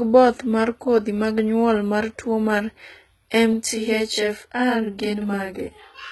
both mar kodhi mag nyuol mar tuo mar MTHFR gin mage?